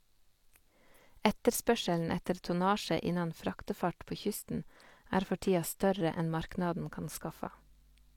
Etterspørselen etter tonnasje innan fraktefart på kysten er for tida større enn marknaden kan skaffa.